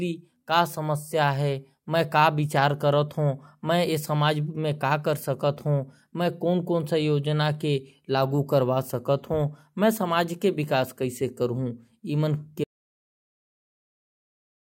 कि मैं कौन कौन सा योजना बनाहू और लागू कर वाहु विकास कैसे करहूं,